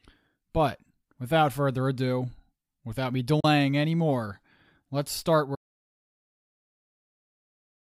But, without further ado, without me delaying any more, Let's start where